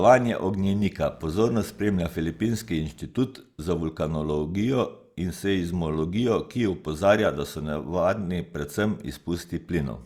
Delovanje ognjenika pozorno spremlja filipinski inštitut za vulkanologijo in seizmologijo, ki opozarja, da so nevarni predvsem izpusti plinov.